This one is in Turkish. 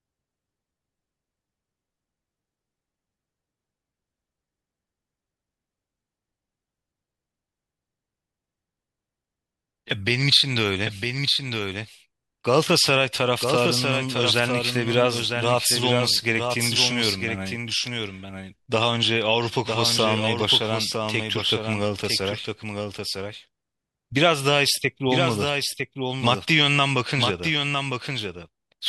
Ya benim için de öyle. Galatasaray taraftarının özellikle biraz rahatsız olması gerektiğini düşünüyorum ben. Hani daha önce Avrupa Kupası almayı başaran tek Türk takımı Galatasaray. Biraz daha istekli olmalı. Maddi yönden bakınca da